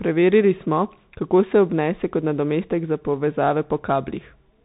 Preverili smo, kako se obnese kot nadomestek za povezave po kablih.